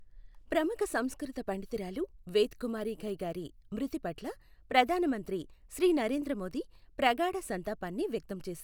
ప్రముఖ సంస్కృత పండితురాలు వేద్ కుమారి ఘయి గారి మృతి పట్ల ప్రధాన మంత్రి శ్రీ నరేంద్ర మోదీ ప్రగాఢ సంతాపాన్ని వ్య క్తం